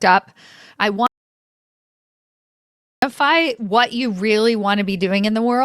up, I want identify what you really want to be doing in the